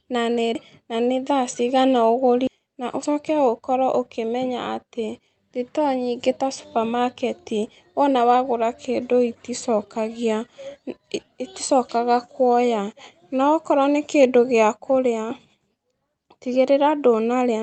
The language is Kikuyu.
na nĩ thaa cigana ũgũrire. Ũcoke ũkorwo ũkĩmenya atĩ thito nyingĩ ta supermarket wona wagũra kĩndũ iticokagia. Iticokaga kwoya na okorwo nĩ kĩndũ gĩa kũrĩa tigĩrĩra ndũnarĩa